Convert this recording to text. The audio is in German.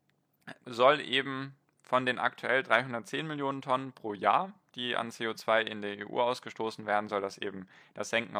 soll eben von den aktuell 310 Millionen Tonnen pro Jahr, die an CO2 in der EU ausgestoßen werden, soll das eben das senken